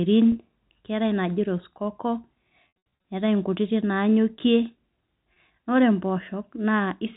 kerin keetai kuna naji roscoco eetae nkutik nanyokie, ore mpoosho na